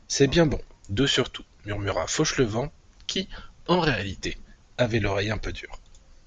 C'est bien bon, deux surtout, murmura Fauchelevent, qui, en réalité, avait l'oreille un peu dure.